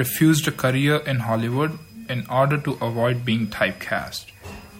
refused a career in Hollywood, in order to avoid being typecast.